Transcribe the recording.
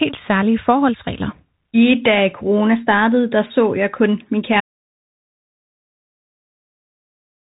helt særlige forholdsregler. I da corona startede, der så jeg kun min kæreste,